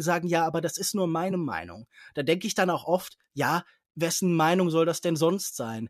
sagen, ja, aber das ist nur meine Meinung. Da denke ich dann auch oft, ja, wessen Meinung soll das denn sonst sein?